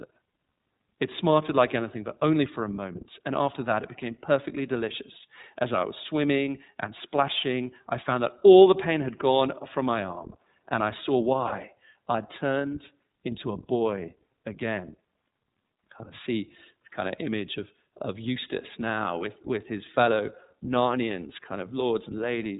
It smarted like anything, but only for a moment. And after that, it became perfectly delicious. As I was swimming and splashing, I found that all the pain had gone from my arm and I saw why. I'd turned into a boy again. Kind of see the kind of image of, of Eustace now with, with his fellow Narnians, kind of lords and ladies